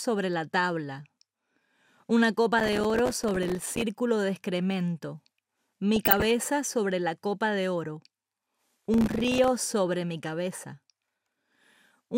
sobre la tabla, una copa de oro sobre el círculo de excremento, mi cabeza sobre la copa de oro, un río sobre mi cabeza,